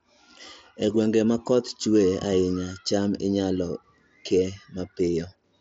E gwenge ma koth chue ahinya, cham inyalo ke mapiyo